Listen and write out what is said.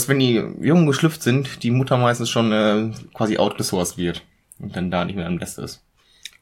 wenn die Jungen geschlüpft sind, die Mutter meistens schon äh, quasi outgesourced wird und dann da nicht mehr am Nest ist.